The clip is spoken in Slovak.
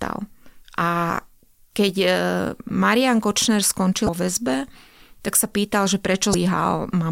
A keď e, Marian Kočner skončil väzbe, tak sa pýtal, že prečo zlyhal